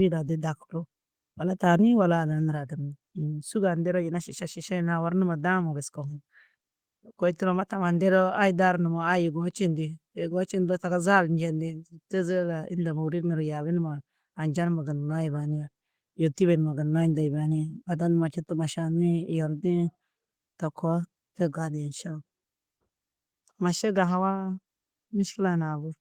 na de dakurú wala tani wala ada nurã gunna uũ. Sûgu-ã nderoo yina šiša šiša yina owor numa daama bes kohuĩ. Kôi turo mataamma ndedoo ai daaru nũwo, ai yugó čindi. Yugó čindoo saga zaal njendi illa môori niri yaabi numa anja numa gunna yibeniĩ. Yo tîbe numa gunna unda yibeniĩ, ada numa četu mašaniĩ yerdiĩ to koo to gali înša Allah Maša gahuaa-ã miškilaa hunã bui.